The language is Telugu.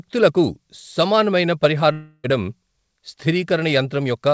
శక్తులకు సమానమైన పరిహారం చెయ్యడం స్థిరీకరణ యంత్రం యొక్క